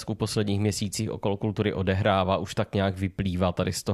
v posledních měsících okolo kultury odehrává, už tak nějak vyplývá tady z toho